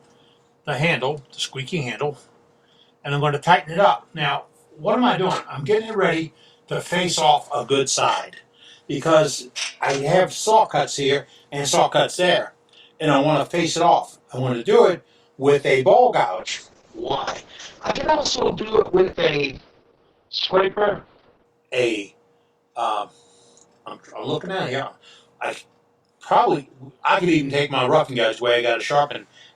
the handle, the squeaky handle, and I'm going to tighten it up. Now, what am I doing? I'm getting it ready to face off a good side because I have saw cuts here and saw cuts there, and I want to face it off. I want to do it with a bowl gouge. Why? I can also do it with a scraper, a um, I'm, I'm looking at it here. I probably I could even take my roughing gouge where I got to sharpen and make